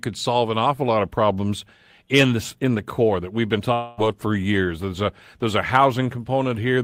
could solve an awful lot of problems in this in the core that we've been talking about for years. There's a there's a housing component here.